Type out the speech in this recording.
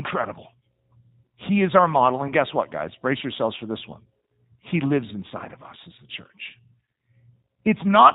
Incredible. He is our model. And guess what, guys? Brace yourselves for this one. He lives inside of us as the church. It's not